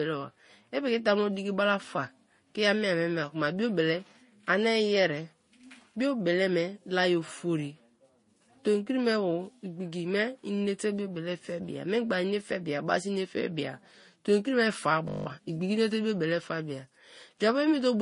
biobele ba. I piki tamuno diki balafa ke iya a mieai me miea kon ma biobele ani yerè. Biobele me laye ofori. Tomi kiri mebo igbiki me inate biobele fe meya. Mingba-a ine fe me ya baaso en-en ine fe me ya, ton kiri me fa ba igbiki en-en te biobele fe be ya. Jabu emi te